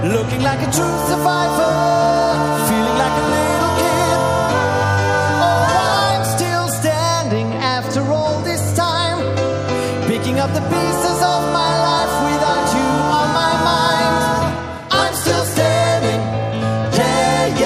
Looking like a true survivor, feeling like a little kid. Oh, I'm still standing after all this time, picking up the pieces of my life without you on my mind. I'm still standing, yeah,